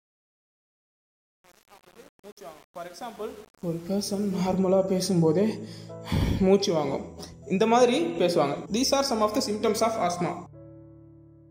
person நார்மலாக பேசும்போதே அவங்களுக்கு மூச்சு வாங்கும் ஃபார் எக்ஸாம்பிள் ஒரு பர்சன் நார்மலாக பேசும்போதே மூச்சு வாங்கும் இந்த மாதிரி பேசுவாங்க these are some of the symptoms of asthma